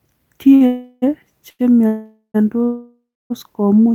Tie chemiondos komuch